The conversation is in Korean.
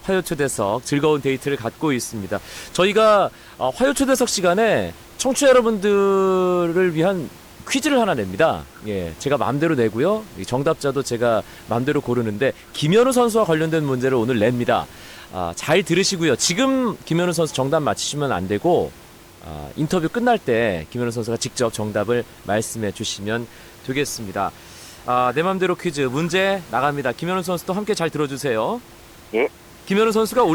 화요초대석 즐거운 데이트를 갖고 있습니다. 저희가 아, 화요초대석 시간에 청취자 여러분들을 위한 퀴즈를 하나 냅니다. 예, 제가 마음대로 내고요. 정답자도 제가 마음대로 고르는데 김현우 선수와 관련된 문제를 오늘 냅니다. 아, 잘 들으시고요. 지금 김현우 선수 정답 맞히시면 안 되고 아, 인터뷰 끝날 때 김현우 선수가 직접 정답을 말씀해 주시면 되겠습니다. 아, 내 마음대로 퀴즈 문제 나갑니다. 김현우 선수도 함께 잘 들어주세요. 예. 김현우 선수가